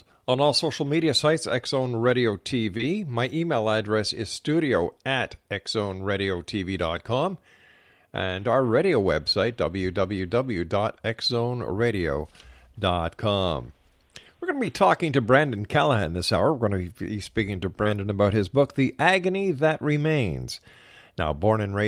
On all social media sites, X Zone Radio TV. My email address is studio at xzoneradiotv.com. And our radio website, www.xzoneradio.com. We're going to be talking to Brandon Callahan this hour. We're going to be speaking to Brandon about his book, The Agony That Remains. Now, born and